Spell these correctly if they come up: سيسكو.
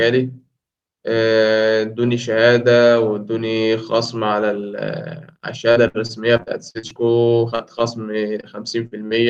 مجالي آه، ادوني شهادة وادوني خصم على ال- آه، على الشهادة الرسمية بتاعت سيسكو خدت خصم خمسين في المية